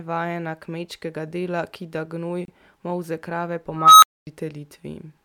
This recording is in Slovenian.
nevajena kmečkega dela kida gnoj, molze krave, pri telitvi.